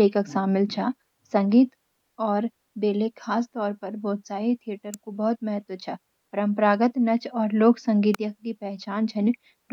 लेखक शामिल छ। संगीत और बेले, खास तोर पर बोत्शाई थियेतर कू बहुत महतवा छ। परंपरागत नच और लोक संगीत यख की पहचान छन।